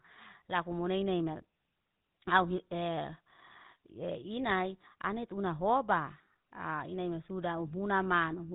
laku muneina ime au hi inayi ane huna hoba. Inayime suda umhuna maa, umhuna